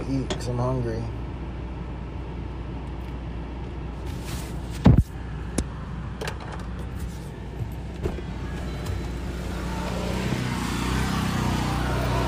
to eat because I'm hungry.